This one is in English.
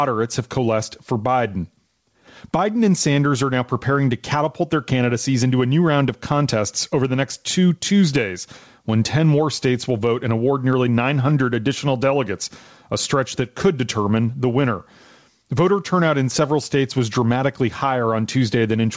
moderates have coalesced for Biden. Biden and Sanders are now preparing to catapult their candidacies into a new round of contests over the next two Tuesdays, when 10 more states will vote and award nearly 900 additional delegates, a stretch that could determine the winner. Voter turnout in several states was dramatically higher on Tuesday than in